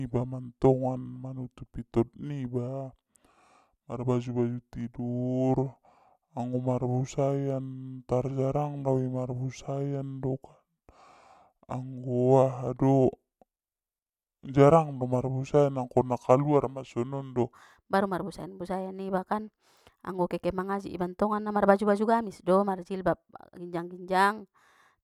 niba mantongan manutupi tot niba, marbaju baju tidur, anggo marbusayan tar jarang daui mar busayan do kan, anggo aha do, jarang dau marbusayan angkon na kaluarma sonondo baru mar busayan busayan ibakan, anggo ke ke mangaji iban tongan na mar baju baju gamis do, marjilbab ginjan ginjang,